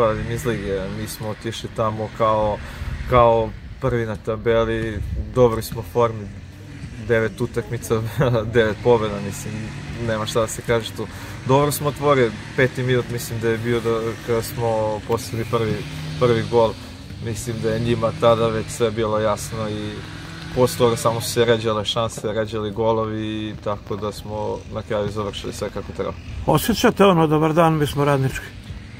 ispadanjem iz lige. Mi smo otišli tamo kao, kao prvi na tabeli, u dobroj smo formi, devet utakmica, devet pobjeda, mislim, nema šta da se kaže tu. Dobro smo otvorili, peti minut mislim da je bio da, kada smo postavili prvi, prvi gol, mislim da je njima tada već sve bilo jasno i posle toga samo su se ređale šanse, ređali golovi, i tako da smo na kraju završili sve kako treba. Osjećate ono, dobar dan, mi smo radnički.